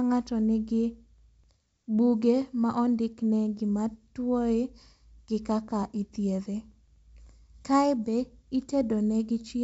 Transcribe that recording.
ng'ato nigi buge ma ondikne gima tuoye gi kaka ithiedhe. Kae be itedo negi